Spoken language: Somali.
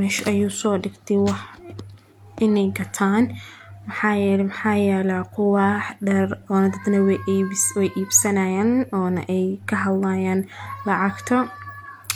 mesha ayuu soo digtey wax in eey gataan amxaa yele maxaayala quwaax dar oona dad neh weey ibsinayaan oona ey kahadlayaan lacagta.